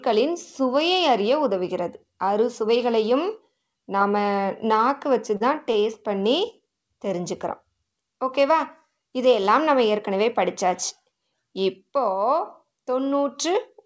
பொருட்களின் சுவையை அறிய உதவுகிறது அறு சுவைகளையும் நாம் நாக்கு வச்சு தான் டேஸ்ட் பண்ணி தெரிஞ்சுக்கிறோம் ஓகேவா இதையெல்லாம் நம்ம ஏற்கனவே படித்தாச்சு இப்போது தொண்ணூற்று